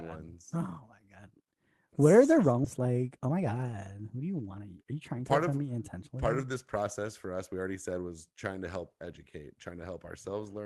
god. ones. Oh my god. What are the wrong Like, oh my god, who do you want to? Are you trying to part of, me intentionally? Part of this process for us, we already said, was trying to help educate, trying to help ourselves learn